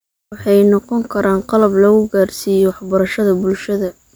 Waxay noqon karaan qalab lagu gaadhsiiyo waxbarashada bulshada.